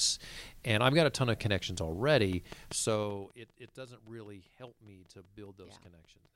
and I've got a ton of connections already. So it it doesn't really help me to build those connections